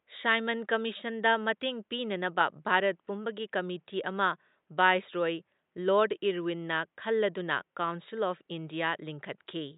Simon ꯀꯃꯤꯁꯟꯗ ꯃꯇꯦꯡ ꯄꯤꯅꯅꯕ ꯚꯥꯔꯠꯄꯨꯝꯕꯒꯤ ꯀꯝꯃꯤꯇꯤ ꯑꯃ ꯚꯥꯏꯁꯔꯣꯢ ꯂꯣꯔꯗ ꯏꯔꯋꯤꯟꯅ ꯈꯜꯂꯗꯨꯅ ꯀꯥꯎꯟꯁꯤꯜ ꯑꯣꯐ ꯏꯟꯗꯤꯌꯥ ꯂꯤꯡꯈꯠꯈꯤ꯫